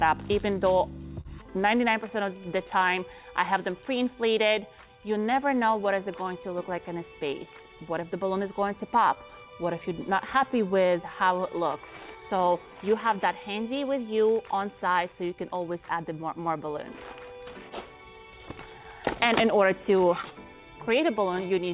even though 99% of the time I have them pre-inflated. You never know what is it going to look like in a space. What if the balloon is going to pop? What if you're not happy with how it looks? So you have that handy with you on site so you can always add the more, more balloons. And in order to create a balloon, you need